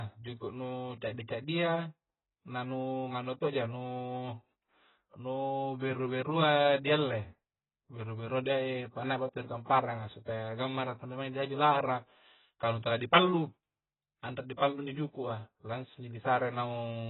jukunu caddi'-cadia na nu to'ja, nu nu beru-berua dialle, baeu-berua di panai battu ri tamparanga supaya gammara punna maeng dihaju lahara kah nu talla di pallu, anre di pallu injo juku a, langsung ji sare naung